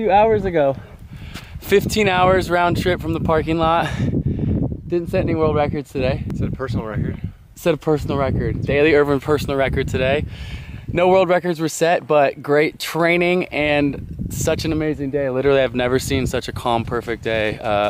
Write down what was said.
hours ago. 15 hours round trip from the parking lot. Didn't set any world records today. Set a personal record. Set a personal record. Daly Urban personal record today. No world records were set, but great training and such an amazing day. Literally, I've never seen such a calm, perfect day uh,